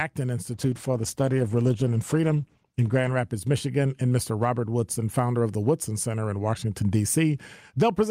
Acton Institute for the Study of Religion and Freedom in Grand Rapids, Michigan, and Mr. Robert Woodson, founder of the Woodson Center in Washington, D.C. They'll present